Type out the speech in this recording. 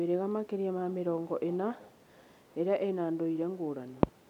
mĩhĩrĩga makĩria ma mĩrongo ĩna ĩrĩa ĩna ndũire ngũrani.